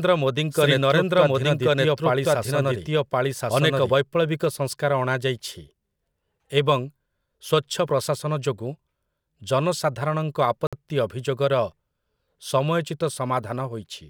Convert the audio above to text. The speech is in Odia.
ଶ୍ରୀ ନରେନ୍ଦ୍ର ମୋଦୀଙ୍କ ନେତୃତ୍ଵାଧୀନ ଦ୍ଵିତୀୟ ପାଳି ଶାସନରେ ଅନେକ ବୈପ୍ଳବିକ ସଂସ୍କାର ଅଣାଯାଇଛି ଏବଂ ସ୍ଵଚ୍ଛ ପ୍ରଶାସନ ଯୋଗୁଁ ଜନସାଧାରରଣଙ୍କ ଆପତ୍ତି ଅଭିଯୋଗର ସମୟୋଚିତ ସମାଧାନ ହୋଇଛି ।